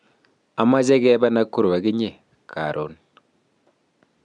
achame kebe Nakuru ak inye. karon